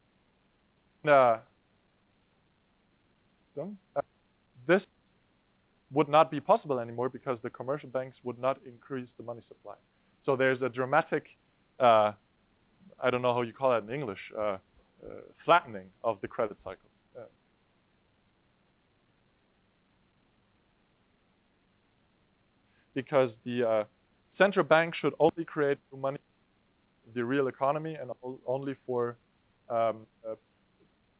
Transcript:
Uh, done? Uh, this would not be possible anymore because the commercial banks would not increase the money supply. So there's a dramatic, uh, I don't know how you call that in English, uh, uh, flattening of the credit cycle. because the uh, central bank should only create new money the real economy and only for um, uh,